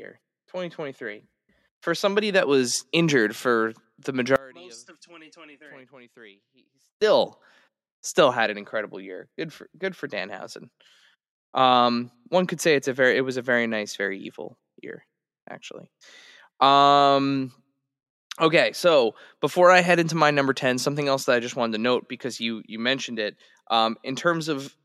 year! 2023 for somebody that was injured for the majority still still had an incredible year. Good for good for Danhausen. Um, one could say it's a very it was a very nice, very evil year, actually. Um, okay, so before I head into my number ten, something else that I just wanted to note because you you mentioned it. Um, in terms of